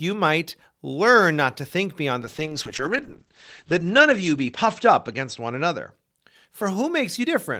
you might learn not to think beyond the things which are written, that none of you be puffed up against one another. For who makes you different?